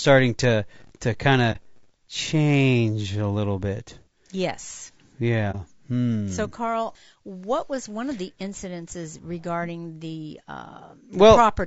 starting to to kind of change a little bit. Yes. Yeah. Hmm. So, Carl, what was one of the incidences regarding the uh, well, property?